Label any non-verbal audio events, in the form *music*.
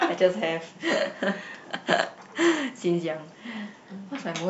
I just have *laughs* since young *breath* what's my